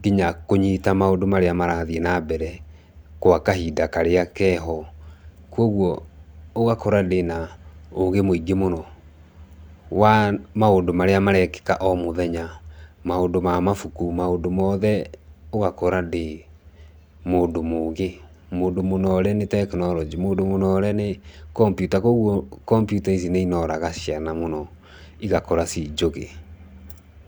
nginya kũnyita maũndũ marĩa marathiĩ na mbere kwa kahinda karĩa keho. Kũguo, ũgakora ndĩna ũũgĩ mũingĩ mũno, wa maũndũ marĩa marekĩka o mũthenya, maũndũ ma mabuku, maũndũ mothe ũgakora ndĩ mũndũ mũũgĩ, mũndũ mũnore nĩ tekinoronjĩ, mũndũ mũnore nĩ kompiuta. Kũguo kompiuta ici nĩ inoraga ciana mũno igakũra ci njũgĩ.